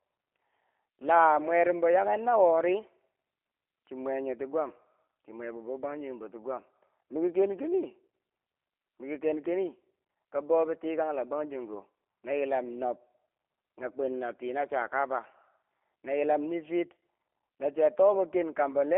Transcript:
la mwerumbo yakeng na wori chi mwe nyoti gwam chi mwebo bo bangjinghebo ti gwam miki ken- kini miki ken kini ko bou bi tikang labangjongho na yilam nob na kwen na ti na cha kaba na yilam nifit nachiya to boken kambo